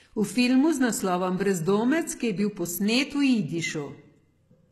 V filmu z naslovom Brezdomec, ki je bil posnet v jidišu.